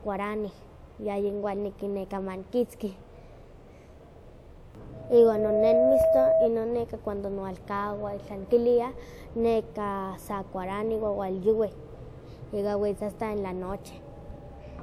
walkuaranih, yayi am kineki neka manikitzki. Iwa no ne nomiston inon neka cuando nwalkahwa itlah nikilia, neka sa kuarani iwan gual yuwi, nikan witze asta en la noche.